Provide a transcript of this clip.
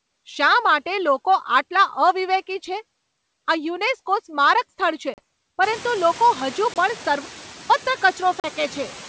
શા માટે લોકો આટલા અવિવેકી છે? આ યુનેસ્કો સ્મારક સ્થળ છે, પરંતુ લોકો હજુ પણ સર્વત્ર કચરો ફેંકે છે.